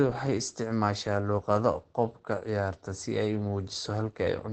waxay isticmaashaa luqadda qoob-ka-ciyaarka si ay u muujiso halka ay